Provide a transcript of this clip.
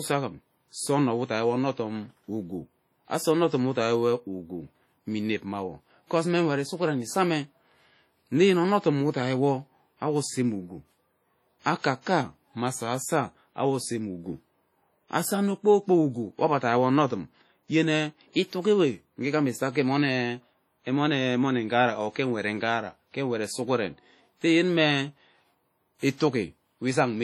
agum ute ono we udai wo onodum ugwu ase ono we udai wo onodum ugwu imi inep mmawo because mme nwet sughawen isaame nne yene ono ugwu akakaa nne asoso awo see bae ugwu we ebe ugwu ese ano kpoor kpok ugwu we ebe adai wo onodum yene itigi ewe uge ighama isaa gee emone emomee emonee ughara or ke nwet nne ughara ke nwet- ee sughuren yene nwee itigi we izang me